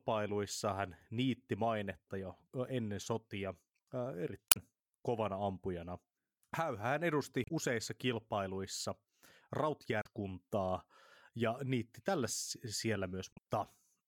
kilpailuissa hän niitti mainetta jo ennen sotia erittäin kovana ampujana. Häyhän edusti useissa kilpailuissa Rautjärven suojeluskuntaa ja niitti tällä siellä myös mainetta.